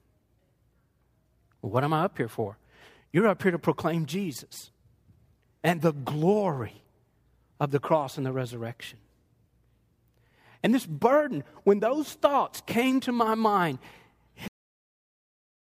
Well, what am I up here for? You're up here to proclaim Jesus and the glory of the cross and the resurrection. And this burden, when those thoughts came to my mind, it's